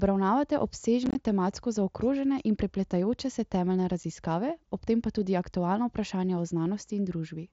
Obravnavate obsežne tematsko zaokrožene in prepletajoče se temeljne raziskave, ob tem pa tudi aktualno vprašanje o znanosti in družbi